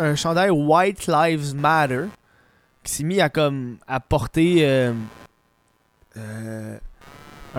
un chandail White Lives Matter qui s'est mis à comme à porter euh, euh,